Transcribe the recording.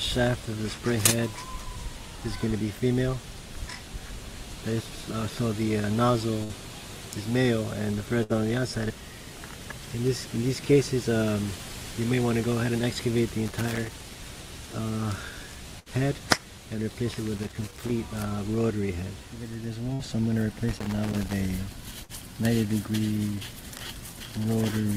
shaft of the spray head is going to be female. Uh, so the uh, nozzle is male and the threads on the outside. In, this, in these cases, um, you may want to go ahead and excavate the entire uh, head and replace it with a complete uh, rotary head. It as well, so I'm going to replace it now with a 90 degree rotary